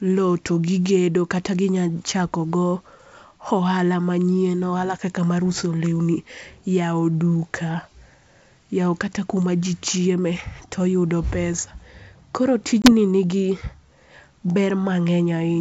lowo to gigedo, kata ginya chako go ohala manyien, ohala kaka mar uso lewni, yawo duka, yawo kata kuma ji chieme toyudo pesa. Koro tijni nigi ber mang'eny ahinya.